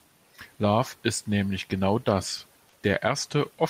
Love ist nämlich genau das, der erste